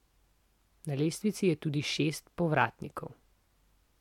Na lestvici je tudi šest povratnikov.